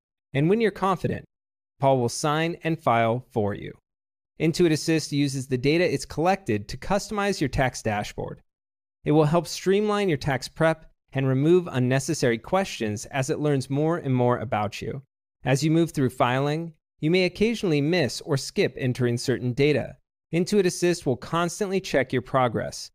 And when you're confident, Paul will sign and file for you. Intuit Assist uses the data it's collected to customize your tax dashboard. It will help streamline your tax prep and remove unnecessary questions as it learns more and more about you. As you move through filing, you may occasionally miss or skip entering certain data. Intuit Assist will constantly check your progress